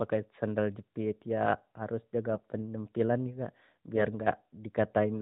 pake sandal jepit, iya harus jaga penampilan juga biar gak di kata in